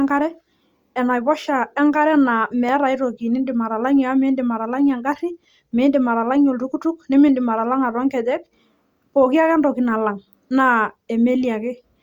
enkare, enaiposha enkare naa meeta aitoki niindim atalang'ie amu miindim atalang'ie engari, miindim atalang'ie oltukutuk nemiindim atalang'a toonkejek, pooki ake entoki nalang' naa emeli ake.